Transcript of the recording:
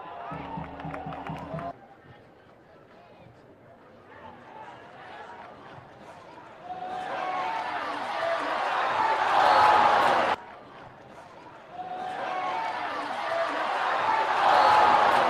Bye.